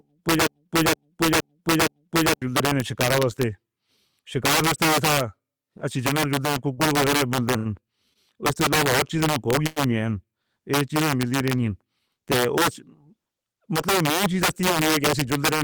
جُلتے رہے۔ نا شکارا واسطے شکار واسطے ایسا اچھی جنگل جُلتے ہے۔ ککڑ وغیرہ اک چیز ہے، مطلب یہ مین چیز، ایسی